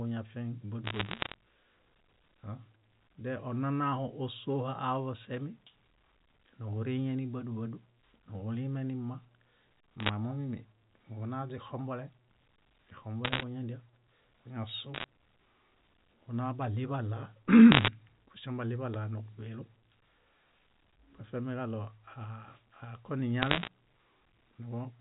onahoġuñafieŋ bádubadu. De onanaho aḃosemi nuġuriŋeni bádubadu, nuġulimenima. Mamo mími nuġunaźixombole, źixomboleġuñadia kuñasu, nuġuna baɭiḃaɭa kuŝãbaɭiḃaɭa núġuḃelo afiamiġaɭo aa- akoniñalem. Bõ